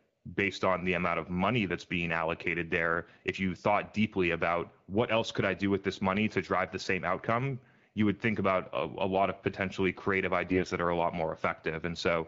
based on the amount of money that's being allocated there, if you thought deeply about what else could I do with this money to drive the same outcome, you would think about a, a lot of potentially creative ideas that are a lot more effective. And so